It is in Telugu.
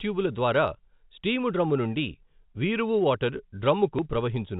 ట్యుబుల ద్వారా స్టీము డ్రమ్మునుండి వీఋఊ వాటరు డ్రమ్ముకు ప్రవహించును.